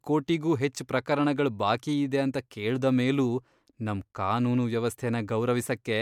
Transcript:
ಕೋಟಿಗೂ ಹೆಚ್ ಪ್ರಕರಣಗಳ್ ಬಾಕಿ ಇದೆ ಅಂತ ಕೇಳ್ದ ಮೇಲೂ ನಮ್ ಕಾನೂನು ವ್ಯವಸ್ಥೆನ ಗೌರವಿಸಕ್ಕೆ